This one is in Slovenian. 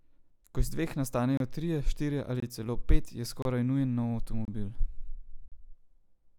Ko iz dveh nastanejo trije, štirje ali celo pet, je skoraj nujen nov avtomobil.